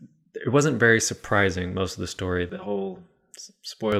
it wasn't very surprising most of the story. The whole spoiler